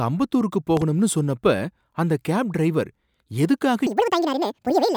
அம்பத்தூருக்கு போகணும்னு சொன்னப்ப அந்த கேப் டிரைவர் எதுக்காக இவ்வளவு தயங்கினாருனு புரியவே இல்லை.